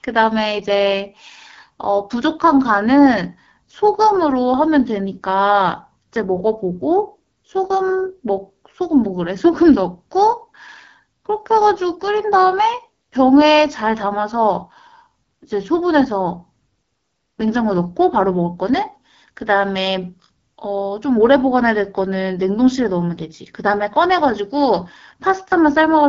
그 다음에 이제, 어, 부족한 간은 소금으로 하면 되니까 이제 먹어보고, 소금, 뭐, 소금 뭐 그래? 소금 넣고, 그렇게 해가지고 끓인 다음에 병에 잘 담아서 이제 소분해서 냉장고 넣고 바로 먹을 거는 그다음에 어, 좀 오래 보관해야 될 거는 냉동실에 넣으면 되지. 그다음에 꺼내가지고 파스타만 삶아가지고